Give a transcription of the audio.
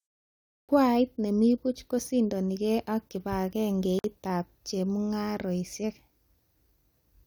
Chukwait nemiboch kosindanike ak kibagengeitab chemugareshek